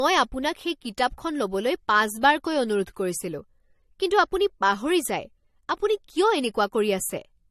মই আপোনাক সেই কিতাপখন ল'বলৈ পাঁচবাৰকৈ অনুৰোধ কৰিছিলোঁ কিন্তু আপুনি পাহৰি যায়, আপুনি কিয় এনেকুৱা কৰি আছে?